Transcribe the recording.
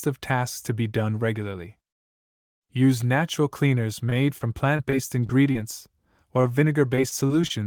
of tasks to be done regularly. Use natural cleaners made from plant based ingredients or vinegar based solutions